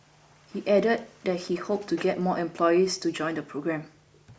he added that he hoped to get more employees to join the programme